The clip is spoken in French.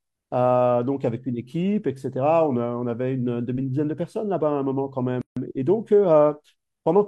euh, donc avec une équipe, etc. On, a- on avait une demi-dizaine de personnes là-bas à un moment quand même. Et donc, euh, pendant